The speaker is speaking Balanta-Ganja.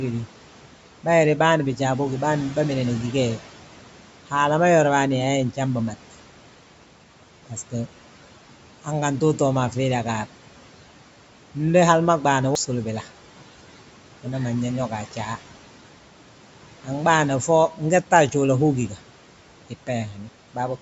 bége bayiri bân bijaa bógi, bâmidana gí gee, Haala yori bâyaaye njan bimadti. Basgo, hangantu utoo mo a fii Dagaar, ndi hali ma ɓaana bsuli bila, umanan yaa ño ga ajaa. Anɓaana fo ngette ajuula hi ugí gaa? Ibba yaa hani, bâa bog